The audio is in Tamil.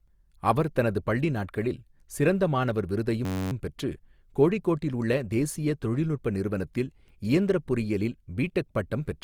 அவர் தனது பள்ளி நாட்களில் சிறந்த மாணவர் விருதையும் பெற்று, கோழிக்கோட்டில் உள்ள தேசிய தொழில்நுட்ப நிறுவனத்தில் இயந்திரப் பொறியியலில் பிடெக் பட்டம்